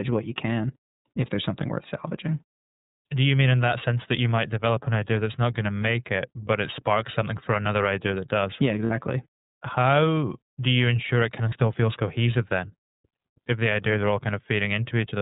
what you can if there's something worth salvaging. Do you mean in that sense that you might develop an idea that's not going to make it, but it sparks something for another idea that does? Yeah, exactly. How do you ensure it kind of still feels cohesive then? If the ideas are all kind of feeding into each other